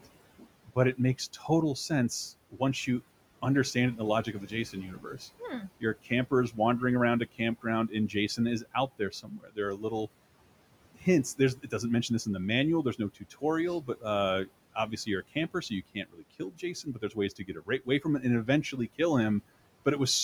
but it makes total sense once you understand it in the logic of the Jason universe. Hmm. Your campers wandering around a campground and Jason is out there somewhere. There are little hints. There's it doesn't mention this in the manual. There's no tutorial, but uh, obviously you're a camper, so you can't really kill Jason. But there's ways to get away from it and eventually kill him. But it was